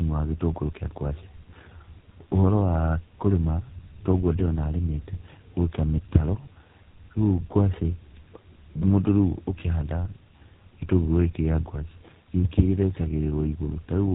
wa gĩtũngũrũ kĩa ngwacĩ. Ũhoro wa kũrĩma ta ũguo ndĩrona arĩmĩte gwĩkĩra mĩtaro, rĩu ngwacĩ mũndũ rĩu ũkĩhanda gĩtũngũrũ gĩkĩ kĩa ngwacĩ, gĩkĩ gĩthecagĩrĩrwo igũrũ, ta rĩu